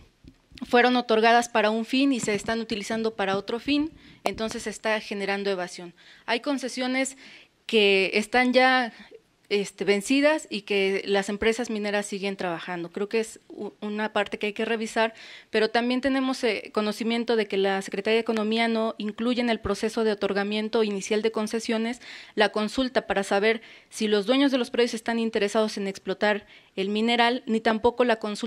fueron otorgadas para un fin y se están utilizando para otro fin, entonces se está generando evasión. Hay concesiones que están ya este, vencidas y que las empresas mineras siguen trabajando. Creo que es una parte que hay que revisar, pero también tenemos eh, conocimiento de que la Secretaría de Economía no incluye en el proceso de otorgamiento inicial de concesiones la consulta para saber si los dueños de los predios están interesados en explotar el mineral, ni tampoco la consulta